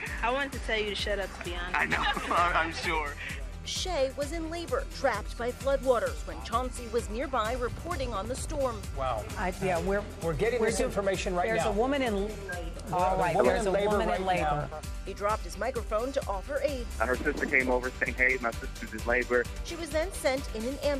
I wanted to tell you to shut up, to be honest. I know, I'm sure. Shae was in labor, trapped by floodwaters when Chauncey was nearby reporting on the storm. Wow. I, yeah, we're, we're getting we're this information right there's now. There's a woman in all right, woman there's in a labor woman right in labor. Now. He dropped his microphone to offer aid. Uh, her sister came over saying, hey, my sister's in labor. She was then sent in an